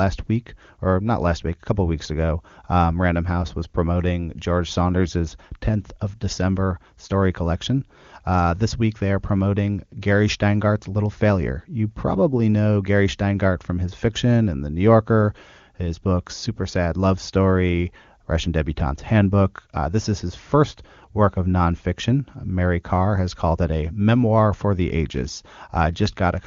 last week, or not last week, a couple weeks ago, um, Random House was promoting George Saunders' 10th of December story collection. Uh, this week, they are promoting Gary Shteyngart's Little Failure. You probably know Gary Steingart from his fiction and The New Yorker, his book Super Sad Love Story, Russian Debutante's Handbook. Uh, this is his first work of nonfiction. Mary Karr has called it a memoir for the ages. I just got a